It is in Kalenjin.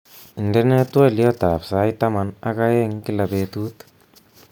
Indenee twoliotab sait taman ak aeng gila betut